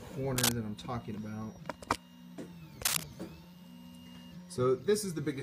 corner that I'm talking about. So this is the biggest